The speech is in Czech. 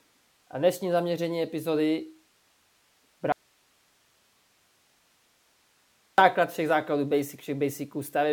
A dnešní zaměření epizody základ všech základů, basic všech basiců, stavební